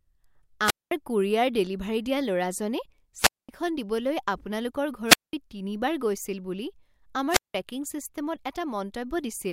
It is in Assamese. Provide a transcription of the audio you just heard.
কোৰিয়াৰ ডেলিভাৰী দিয়া ল'ৰাজনে চিঠিখন দিবলৈ আপোনালোকৰ ঘৰলৈ তিনিবাৰ গৈছিল বুলি আমাৰ ট্ৰেকিং ছিষ্টেমত এটা মন্তব্য দিছিল